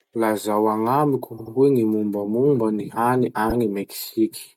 Lazao agnamiko hoe gny mombamomba gny hany agny Meksiky?